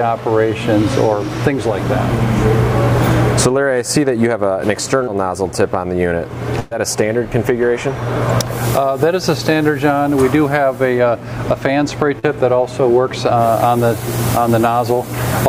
operations or things like that. So Larry, I see that you have a, an external nozzle tip on the unit. Is that a standard configuration? Uh, that is a standard, John. We do have a, uh, a fan spray tip that also works uh, on the on the nozzle.